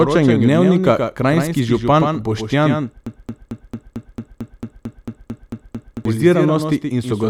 poročanju Dnevnika kranjski župan Boštjan alkoholiziranosti in so ga